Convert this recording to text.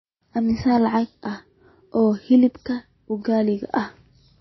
Immisa lacag ah oo hilibka ugaali ah?